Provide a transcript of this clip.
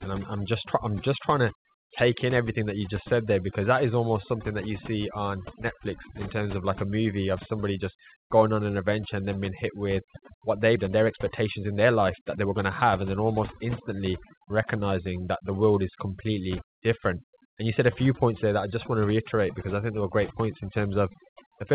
and I'm I'm just try, I'm just trying to take in everything that you just said there because that is almost something that you see on Netflix in terms of like a movie of somebody just going on an adventure and then being hit with what they and their expectations in their life that they were going to have, and then almost instantly recognizing that the world is completely different. And you said a few points there that I just want to reiterate because I think there were great points in terms of the